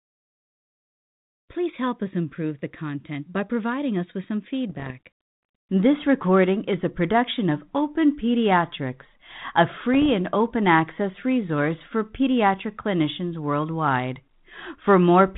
Please help us improve the content by providing us with some feedback. This recording is a production of Open Pediatrics, a free and open access resource for pediatric clinicians worldwide. For more